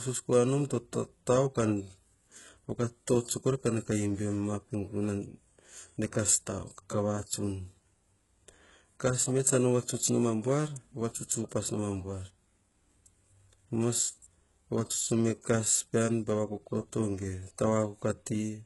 koranom tauo kan vakato ka ibi em ma pe gu ne kas vatsun. Kas me tsan vavatuts upas no abuar vavatuts nome kas poan pava kokoto ge tauo akuk ati.